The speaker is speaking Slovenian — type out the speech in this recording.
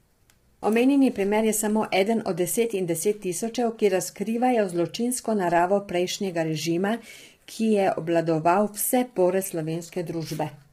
Omenjeni primer je samo eden od deset in deset tisočev, ki razkrivajo zločinsko naravo prejšnjega režima, ki je obvladoval vse pore slovenske družbe.